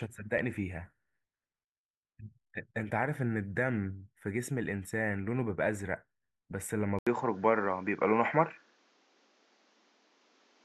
هتصدقني فيها انت عارف ان الدم في جسم الانسان لونه بيبقى ازرق بس لما بيخرج بره بيبقى لونه احمر